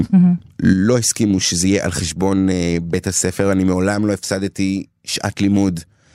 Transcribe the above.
mm-hmm. לא הסכימו שזה יהיה על חשבון אה, בית הספר, אני מעולם לא הפסדתי שעת לימוד.